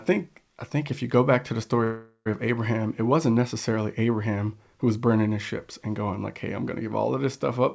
think I think if you go back to the story of Abraham, it wasn't necessarily Abraham who was burning his ships and going like, "Hey, I'm going to give all of this stuff up,